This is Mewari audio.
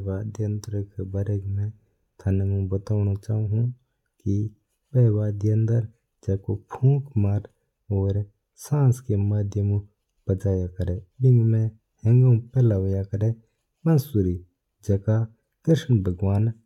यंत्र री बारा मैं थाने बतावणो चाऊ हूं। जो यंत्र फुंक मारी और संश ऊ बजवा है बा वायु यंत्र हुया करा है। बिनमा हंगा ऊ पहला हुआ बसुरी बा कृष्ण भगवान